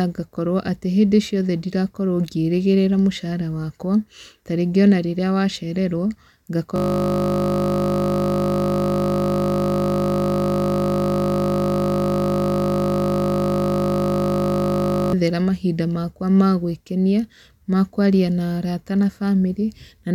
ngakorwo atĩ hĩndĩ ciothe ndirakorwo ngĩĩrĩgĩrĩra mũcara wakwa. Ta rĩngĩ ona rĩrĩa wacererwo, ngakorwo ngĩĩethera mahinda makwa ma gwĩkenia, ma kwaria na araata na bamĩrĩ, na